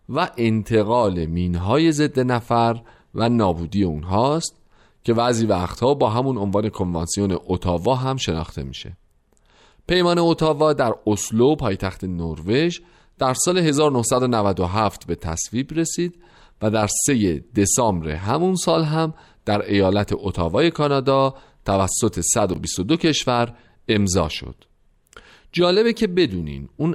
و انتقال مینهای ضد نفر و نابودی اونهاست که بعضی وقتها با همون عنوان کنوانسیون اتاوا هم شناخته میشه. پیمان اوتاوا در اسلو پایتخت نروژ در سال 1997 به تصویب رسید و در 3 دسامبر همون سال هم در ایالت اتاوای کانادا توسط 122 کشور امضا شد. جالبه که بدونین اون